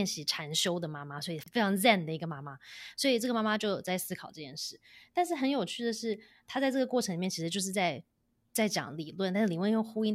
习禅修的妈妈，所以非常 zen 的一个妈妈。所以这个妈妈就在思考这件事。但是很有趣的是，她在这个过程里面，其实就是在。在讲理论，但是理论又呼应